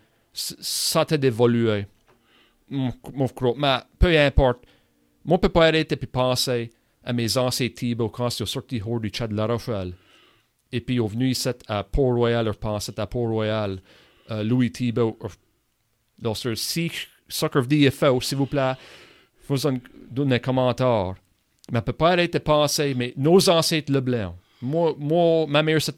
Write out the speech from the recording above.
ça t'a évolué. Mon, Mais peu importe. Mon je peux pas arrêter penser à mes anciens Thibauts quand ils sont sortis hors du chat de la Rochelle. Et puis, ils sont venus ici à Port-Royal, pensent à Port-Royal, euh, Louis Thibault. Euh, donc, si ce que vous s'il vous plaît, vous donnez un commentaire. Mais peut pas arrêter de penser, mais nos ancêtres Leblanc. Moi, moi ma mère, c'était